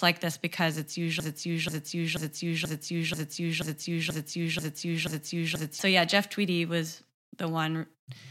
like this because it's usually So yeah, Jeff Tweedy was the one